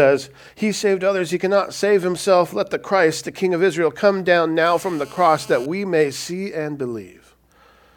says, He saved others, he cannot save himself. Let the Christ, the King of Israel, come down now from the cross that we may see and believe.